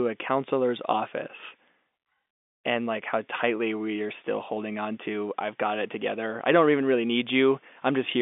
a counselor's office and like how tightly we are still holding on to I've got it together. I don't even really need you. I'm just